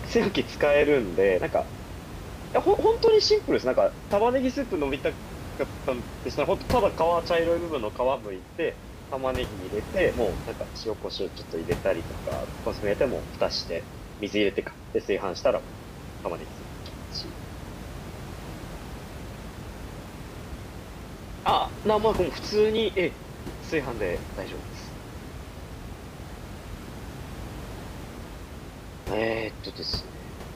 炊飯器使えるんで、なんか、や、ほ、本当にシンプルです。なんか、玉ねぎスープ飲みたかったんでしたら、本当ただ皮、茶色い部分の皮剥いて、玉ねぎ入れて、もうなんか塩コショウちょっと入れたりとか、コンソメ入れてもう蓋して、水入れてか、で、炊飯したらもう玉ねぎスープできますし。あ、な、まあ、もう普通に、ええ、炊飯で大丈夫です。えーっとですね。